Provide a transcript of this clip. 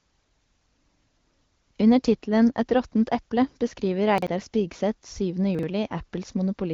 Under tittelen "Et råttent eple" beskriver Reidar Spigseth 7. juli Apples